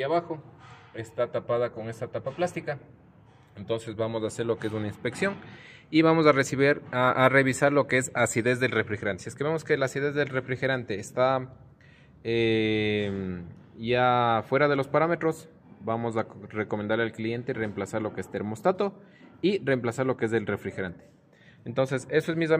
abajo, está tapada con esta tapa plástica. Entonces vamos a hacer lo que es una inspección y vamos a a, revisar lo que es acidez del refrigerante. Si es que vemos que la acidez del refrigerante está em, ya fuera de los parámetros, vamos a recomendarle al cliente reemplazar lo que es termostato y reemplazar lo que es el refrigerante. Entonces, eso es mis